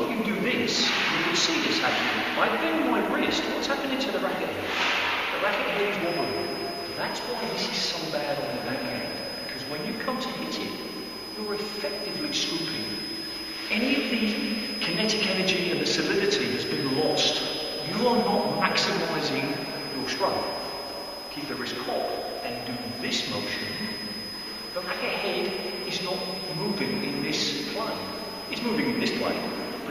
you do this, you can see this happening. I bend my wrist, what's happening to the racket here? The racket here is wobbling. That's why this is so bad on the backhand, because when you come to hit it, you're effectively scooping. Any of the kinetic energy and the solidity has been lost. You are not maximizing your stroke. Keep the wrist cocked and do this motion the racket head is not moving in this plane. It's moving in this plane, but